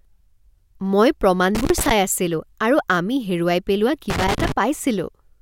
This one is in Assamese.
মই প্ৰমাণবোৰ চাই আছিলো আৰু আমি হেৰুৱাই পেলোৱা কিবা এটা পাইছিলোঁ